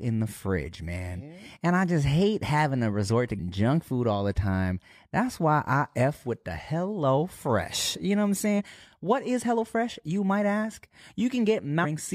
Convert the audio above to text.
in the fridge, man. Mm-hmm. And I just hate having to resort to getting junk food all the time. That's why I f with the Hello Fresh. You know what I'm saying? What is HelloFresh, you might ask? You can get mouth-watering